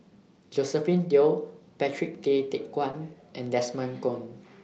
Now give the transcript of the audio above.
Josephine Teo Patrick Tay Teck Guan and Desmond Kon